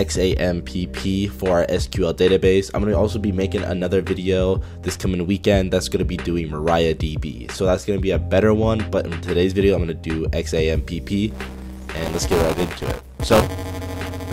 XAMPP for our SQL database. I'm going to also be making another video this coming weekend that's going to be doing MariaDB, So that's going to be a better one, but in today's video, I'm going to do XAMPP and let's get right into it. So what